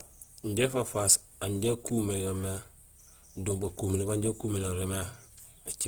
gasomuut gara gatisilo aw béŋéés bufunuk, nuŋéés bufira utooj wara bufira butak nalabéén